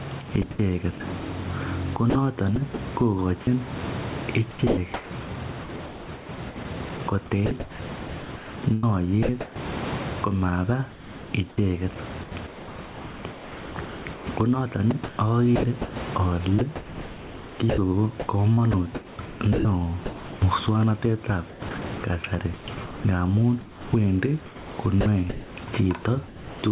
icheket, konoton kokochin ichek kotech noyet komaba icheket konoton okere olee kikoik komonut neoo muswoknotetab kasari ngamun wendi konoe chito